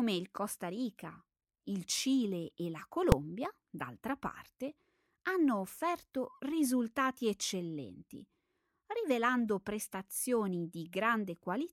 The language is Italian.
come il Costa Rica, il Cile e la Colombia, d'altra parte, hanno offerto risultati eccellenti, rivelando prestazioni di grande qualità